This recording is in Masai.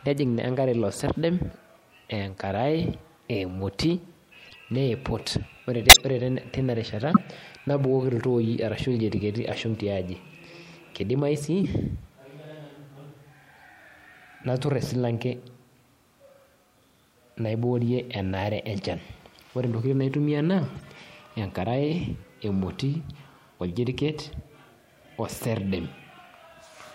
nejing' naa enkare ilo serdem, enkarae, emoti, niiput. Ore tinarishata, nabukoki iltooi arashu iljiriketi ashum tiaji. Kidimayu si, natur esilanke. Naibukorie enaare enchan. Ore intokiting naitumia naa, enkarae, emoti, orjiriket, oserdem.